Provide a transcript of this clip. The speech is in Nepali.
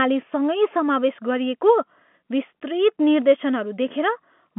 प्रणालीसँगै समावेश गरिएको विस्तृत निर्देशनहरू देखेर म